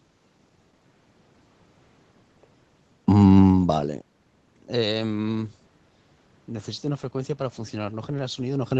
Mm, vale. Em, necesita una frecuencia para funcionar. No genera sonido, no genera